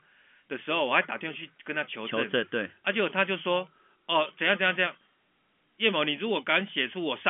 的时候，我还打电话去跟他求证，对，而且他就说，哦，怎样怎样怎样，叶某，你如果敢写出我三